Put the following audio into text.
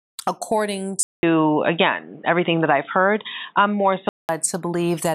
according to, again, everything that I've heard, I'm more so led to believe that